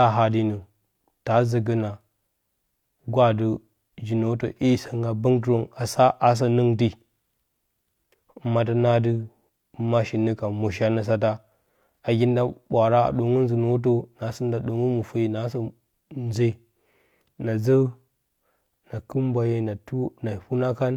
a hadenə tazə gəna gwahadə ji-nuwotə ‘ye səngɨn a bəng tɨrən asa aa sə nɨngti hɨma tə nadɨ hɨmashinə ka mwozhi anə sata nagi nda ɓwa ara a ɗwəngə nuwotə naasə nda ɗwəngə mupe, naasə nze, nazə na kɨt mbwaye, na tu, na wunakan